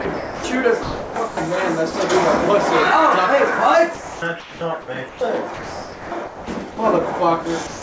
and shoot us like a fucking man that's like a pussy? Oh, hey, what? That does not make sense. Motherfucker.